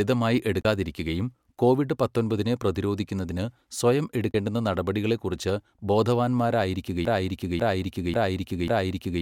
ലളിതമായി എടുക്കാതിരിക്കുകയും കോവിഡ് പത്തൊമ്പതിനെ പ്രതിരോധിക്കുന്നതിന് സ്വയം എടുക്കേണ്ടുന്ന നടപടികളെക്കുറിച്ച് ബോധവാന്മാരായിരിക്കുകയും